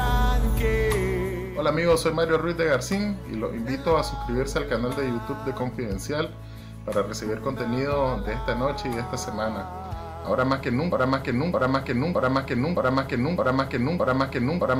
arranque. Hola amigos, soy Mario Ruiz de Garcín y los invito a suscribirse al canal de YouTube de Confidencial para recibir contenido de esta noche y de esta semana. Ahora más que nunca